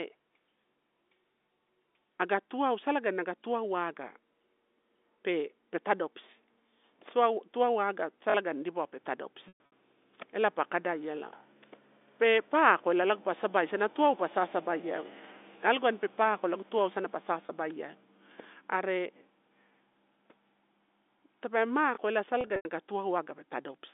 aga tuau, salagani aga tuauai aga pe tadopisi. Sua tuauai aga salagani pe tadopisi ela pa kadaia ela pe pako ela lago pa sabaia asana tuau pa sasabaiau alogani pe pako tuau asana pa sasa baiaeu. Are tape mako salagani ago tuau ago pe tadopisi.